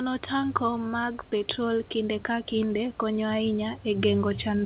tanko mag petrol kinde ka kinde konyo ahinya e geng'o chandruoge.